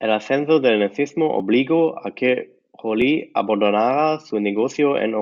El ascenso del Nazismo obligó a que Jolie abandonara su negocio en